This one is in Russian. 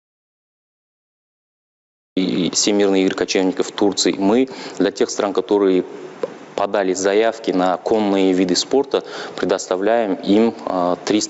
всемирные игры кочевников в Турции. Мы для тех стран, которые подали заявки на конные виды спорта, предоставляем им 300